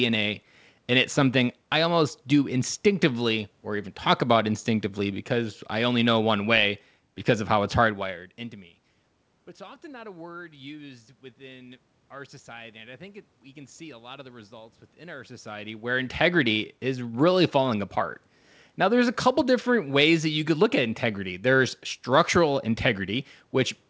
DNA, and it's something I almost do instinctively or even talk about instinctively because I only know one way because of how it's hardwired into me. But it's often not a word used within our society. And I think it, we can see a lot of the results within our society where integrity is really falling apart. Now, there's a couple different ways that you could look at integrity. There's structural integrity, which